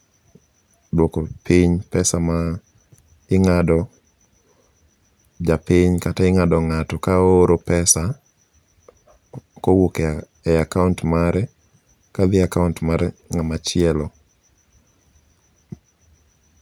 duoko piny pesa ma ing'ado japiny kata ing'ado ng'ato ka ooro pesa kowuok e account mare kadhi e account mar ng'ama chielo.